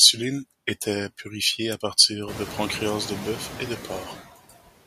insulines étaient purifiées à partir de pancréas de bœuf et de porc.